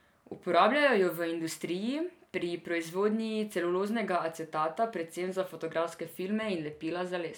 Uporabljajo jo v industriji pri proizvodnji celuloznega acetata, predvsem za fotografske filme in lepila za